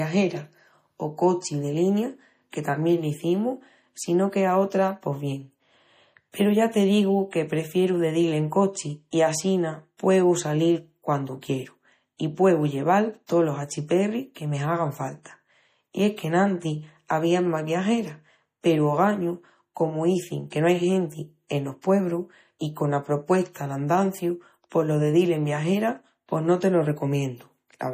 viajera,, o cochi de linia, que tamién l'izimus, si no quea otra pos bien, peru ya te digu que prefieru de dil en cochi i assina pueu salil quandu quieru i pueu lleval tolos achiperris que me hagan falta. I es qu'enantis avían más viajeras peru, ogañu, comu izin que no ai genti enos puebrus, i cona propuesta'l andanciu pos lo de dil en viajera pos no te lo recomiendu, la